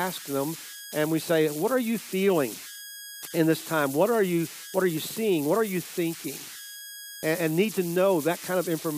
ask them and we say, "What are you feeling in this time? What are you what are you seeing? What are you thinking?" and, and need to know that kind of